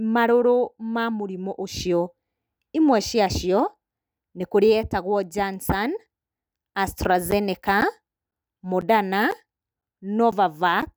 marũrũ ma mũrimũ ũcio. Imwe ciacio, nĩkũrĩ yetagwo jansan, astrazeneka, moderna, novavat,